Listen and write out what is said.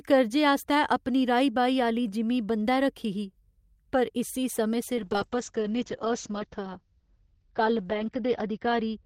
कर्जे आस्तै अपनी राही बाही आह्‌ली जिमीं बंद्धै रक्खी ही पर इस्सी समें सिर वापस करने च असमर्थ हा। कल्ल बैंक दे अधिकारी